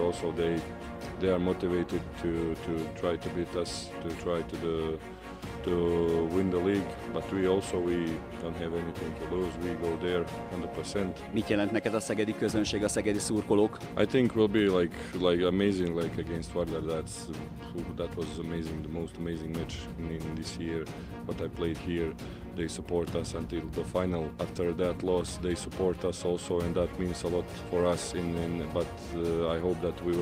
Also, they they are motivated to to try to beat us, to try to the to win the league, but we also we don't have anything to lose. We go there 100%. Mit jelent neked a szegedi közönség, a szegedi szurkolók? I think will be like like amazing like against Vardar. That's that was amazing, the most amazing match in, in this year. What I played here, they support us until the final. After that loss, they support us also, and that means a lot for us. In, in but uh, I hope that we will